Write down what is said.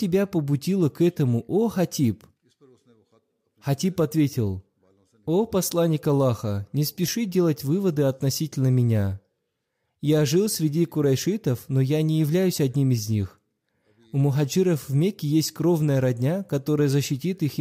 тебя побудило к этому, о Хатиб?» Хатиб ответил, «О посланник Аллаха, не спеши делать выводы относительно меня. Я жил среди курайшитов, но я не являюсь одним из них. У мухаджиров в Мекке есть кровная родня, которая защитит их